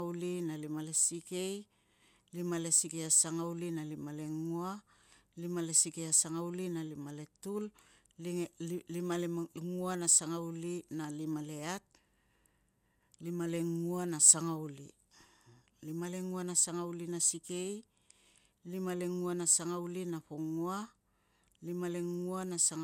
sangauli na lima le sikei, lima le sikei a sangauli na limalengua, lima le sikei a sangauli na lima le tul lima lengua na sangauli na lima le iat, lima lengua na sangauli. Lima lengua na sangauli na sikei, limalengua na sangauli na pongua, limalengua na